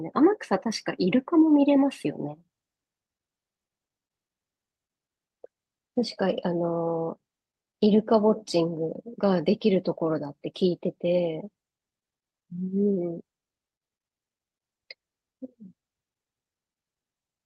ね。天草確かイルカも見れますよね。確か、あの、イルカウォッチングができるところだって聞いてて、うん